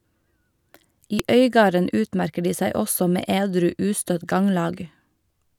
I Øygarden utmerker de seg også med edru ustøtt ganglag.